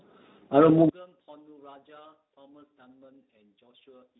Arumugam Ponnu Rajah Thomas Dunman and Joshua